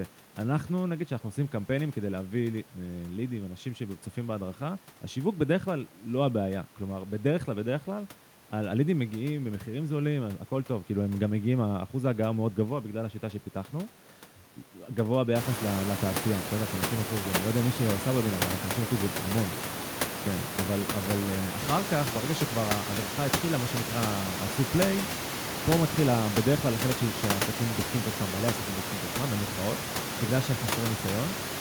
שאנחנו, נגיד שאנחנו עושים קמפיינים כדי להביא אה, לידים, אנשים שצופים בהדרכה, השיווק בדרך כלל לא הבעיה. כלומר, בדרך כלל, בדרך כלל, הלידים מגיעים במחירים זולים, הכל טוב, כאילו הם גם מגיעים, אחוז ההגעה מאוד גבוה בגלל השיטה שפיתחנו. גבוה ביחס לתעשייה, בסדר? 50 אחוז, אה, לא יודע מי שעשה וובינרים, אבל 50 אחוז זה המון. כן, אבל, אבל אה, אחר כך, ברגע שכבר ההדרכה התחילה, מה שנקרא, עשו פליי, פה מתחיל בדרך כלל החלק שהעסקים דופקים את עצמם, בעלי עסקים דופקים את עצמם, במרכאות, בגלל שהם חסרי ניסיון,